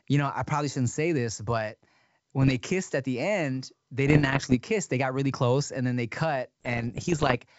you know, I probably shouldn't say this, but when they kissed at the end, they didn't actually kiss. They got really close and then they cut. And he's like,